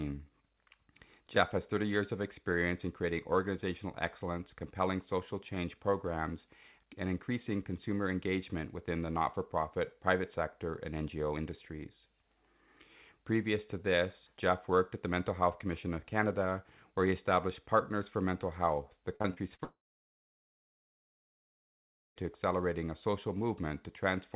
Jeff has 30 years of experience in creating organizational excellence, compelling social change programs, and increasing consumer engagement within the not for profit, private sector, and NGO industries. Previous to this, Jeff worked at the Mental Health Commission of Canada, where he established Partners for Mental Health, the country's first to accelerating a social movement to transform